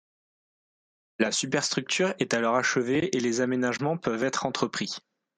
La superstructure est alors achevée et les aménagements peuvent être entrepris.